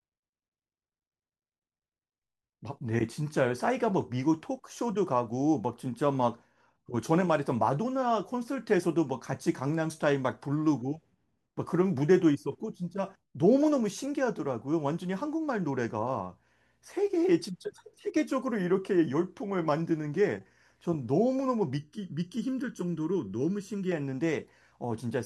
막, 네, 진짜요. 싸이가 뭐 미국 토크쇼도 가고, 막 진짜 막, 뭐 전에 말했던 마도나 콘서트에서도 뭐 같이 강남스타일 막 부르고, 막 그런 무대도 있었고 진짜 너무너무 신기하더라고요. 완전히 한국말 노래가 세계에 진짜 세계적으로 이렇게 열풍을 만드는 게 전 너무너무 믿기 믿기 힘들 정도로 너무 신기했는데 어 진짜